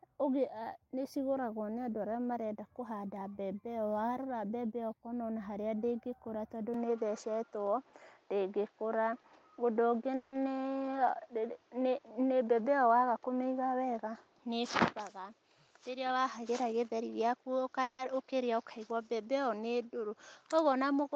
nĩ cigũragwo nĩ andũ arĩa marenda kũhanda mbembe ĩyo, warora mbembe ĩyo ũkona ona harĩa ndĩngĩkũra tondũ nĩ ĩthecetwo ndĩngĩkũra. Ũndũ ũngĩ nĩ mbembe ĩyo waga kũmĩiga wega nĩ ĩbuthaga rĩrĩa wahagĩra gĩtheri gĩaku ũkĩrĩa ũkaigua mbembe ĩyo nĩ ndũrũ. Koguo ona mũgũri ũrĩa